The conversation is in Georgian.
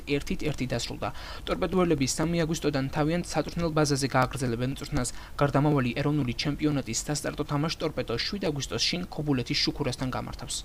1-1 დასრულდა. ტორპედოელები 3 აგვისტოდან თავიანთ საწვრთნელ ბაზაზე გააგრძელებენ წვრთნას. გარდამავალი ეროვნული ჩემპიონატის სასტარტო თამაში ტორპედო 7 აგვისტოს შინ ქობულეთის ჯგუფის შუქურასთან გამართავს.